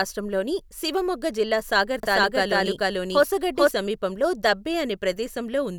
రాష్ట్రంలోని శివమొగ్గ జిల్లా సాగర్ తాలూకాలోని హొసగడ్డే సమీపంలో దబ్బే అనే ప్రదేశంలో